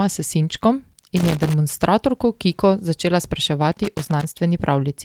s sinčkom in demonstratorko Kiko začela spraševati o znanstveni pravljici.